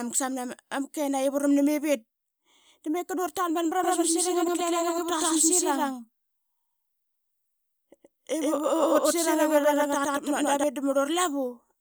uramnam i vit meka nani ura taqan banbruma samasirang amatlerang ip ura taqusmas i rang ip utas irang ip irang nga rataqatakmat naut. Dap itdangari ura lavu